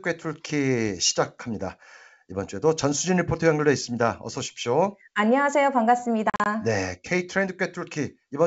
꿰뚫기 시작합니다. 이번 주에도 전수진 리포터 연결돼 있습니다. 어서 오십시오. 안녕하세요. 반갑습니다. 네, K 트렌드 꿰뚫기 이번